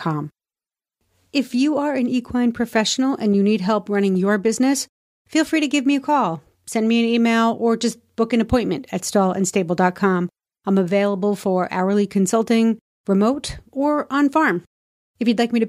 If you are an equine professional and you need help running your business, feel free to give me a call, send me an email, or just book an appointment at stallandstable.com. I'm available for hourly consulting, remote, or on farm. If you'd like me to